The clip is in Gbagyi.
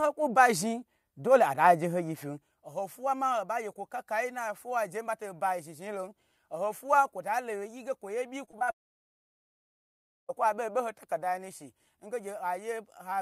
ho ku ba zhni dole ata je ho gyi fin oho fuwa ma oba gye kwo kakayi nna fuwa ajeyi nba to nba zhni zhni yi lo, oho fuwa kwo ta lo wye gye ge kwo bye kwo ba jho kwo abo boho takarda yinushi nge aye